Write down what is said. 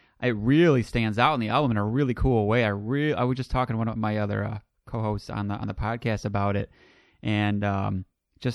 it really stands out in the album in a really cool way. I really, I was just talking to one of my other uh, co-hosts on the on the podcast about it, and um, just